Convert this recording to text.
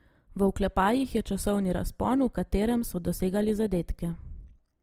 V oklepajih je časovni razpon, v katerem so dosegali zadetke.